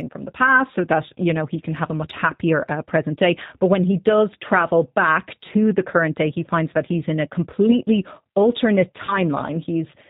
from the past so that you know he can have a much happier uh, present day. But when he does travel back to the current day, he finds that he's in a completely alternate timeline. He's,